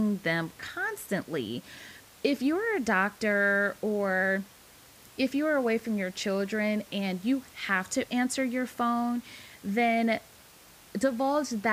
them constantly. If you're a doctor or if you are away from your children and you have to answer your phone, then divulge that